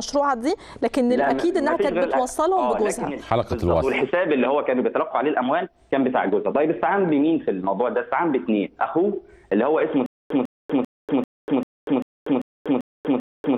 المشروعه دي لكن الاكيد انها كانت بتوصل اتصالهم آه، بجوزها حلقه الوصل والحساب اللي هو كانوا بيتلقوا عليه الاموال كان بتاع جوزها طيب استعان بمين في الموضوع ده استعان باثنين اخوه اللي هو اسمه 24